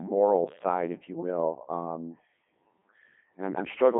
moral side, if you will. Um, and I'm, I'm struggling